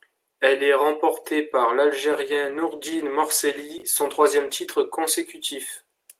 Elle est remportée par l'Algérien Noureddine Morceli, son troisième titre condsécutif.